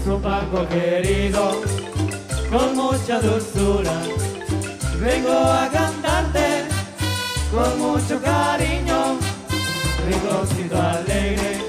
querido, con mucha dulzura, vengo a cantarte con mucho cariño, siendo alegre